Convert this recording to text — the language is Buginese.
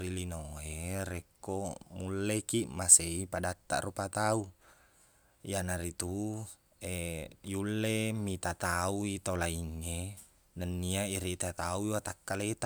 ri lino e, rekko mullekiq masei padattaq rupa tau. Iyanaritu yulle mita tau i tau laing e, nenia irita tau i watakkaletaq.